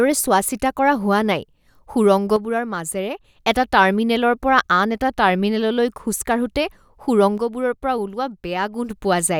চোৱাচিতা কৰা হোৱা নাই। সুৰংগবোৰৰ মাজেৰে এটা টাৰ্মিনেলৰ পৰা আন এটা টাৰ্মিনেললৈ খোজ কাঢ়োঁতে সুৰংগবোৰৰ পৰা ওলোৱা বেয়া গোন্ধ পোৱা